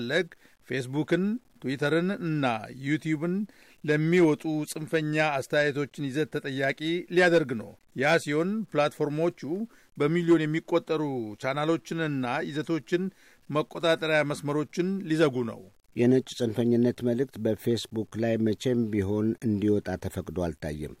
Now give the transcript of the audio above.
ቢፈለግ ፌስቡክን ትዊተርን እና ዩቲዩብን ለሚወጡ ጽንፈኛ አስተያየቶችን ይዘት ተጠያቂ ሊያደርግ ነው። ያ ሲሆን ፕላትፎርሞቹ በሚሊዮን የሚቆጠሩ ቻናሎችንና ይዘቶችን መቆጣጠሪያ መስመሮችን ሊዘጉ ነው። የነጭ ጽንፈኝነት መልእክት በፌስቡክ ላይ መቼም ቢሆን እንዲወጣ ተፈቅዶ አልታየም።